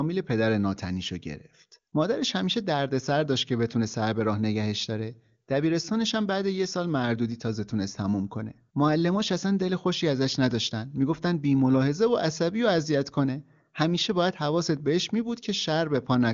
فامیل پدر ناتنیش رو گرفت مادرش همیشه دردسر داشت که بتونه سر به راه نگهش داره دبیرستانش هم بعد یه سال مردودی تازه تونست تموم کنه معلماش اصلا دل خوشی ازش نداشتن میگفتن بی ملاحظه و عصبی و اذیت کنه همیشه باید حواست بهش می بود که شر به پا